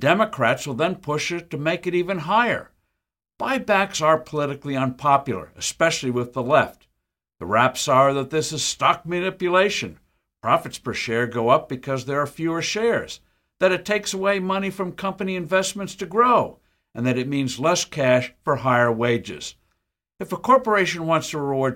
Democrats will then push it to make it even higher. Buybacks are politically unpopular, especially with the left. The raps are that this is stock manipulation. Profits per share go up because there are fewer shares, that it takes away money from company investments to grow, and that it means less cash for higher wages. If a corporation wants to reward